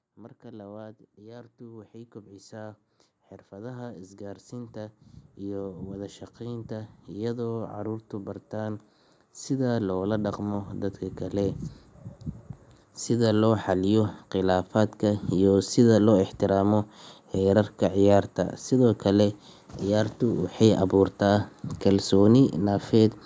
marka labaad ciyaartu waxay kobcisaa xirfadaha isgaarsiinta iyo wada shaqeynta iyadoo carruurtu bartaan sida loola dhaqmo dadka kale, sida loo xaliyo khilaafaadka iyo sida loo ixtiraamo xeerarka ciyaarta sidoo kale ciyaartu waxay abuurtaa kalsooni nafeed